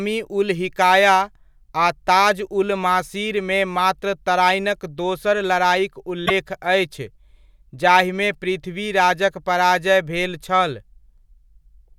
उल हिकाया आ ताज उल मासीरमे मात्र तराइनक दोसर लड़ाइक उल्लेख अछि जाहिमे पृथ्वीराजक पराजय भेल छल।